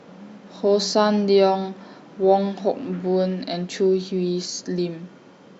Hossan Leong Wong Hock Boon and Choo Hwee Slim